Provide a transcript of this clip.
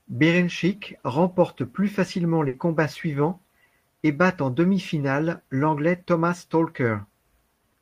Berinchyk remporte plus facilement les combats suivants et bat en demi-finale l'anglais Thomas Stalker.